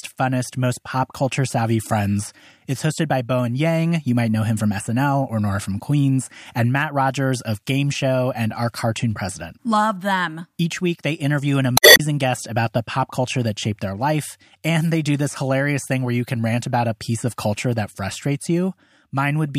funnest, most pop culture savvy friends. It's hosted by Bowen Yang, you might know him from SNL or Nora from Queens, and Matt Rogers of Game Show and Our Cartoon President. Love them. Each week, they interview an amazing guest about the pop culture that shaped their life, and they do this hilarious thing where you can rant about a piece of culture that frustrates you. Mine would